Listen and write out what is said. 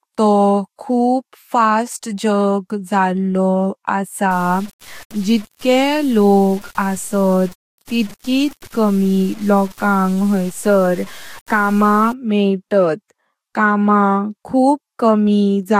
तो खूब फास्ट जग जल्लो आसा। जितके लोक आस्त तितकीत कमी लोकांग हैंसर काम मेइतात। काम खूबा कमी